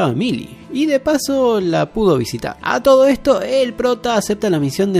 Millie. Y de paso la pudo visitar. A todo esto, el prota acepta la misión de